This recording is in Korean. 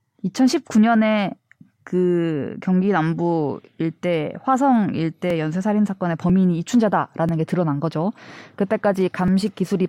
2019년에 그 경기 남부 일대 화성 일대 연쇄 살인 사건의 범인이 이춘재다라는 게 드러난 거죠. 그때까지 감식 기술이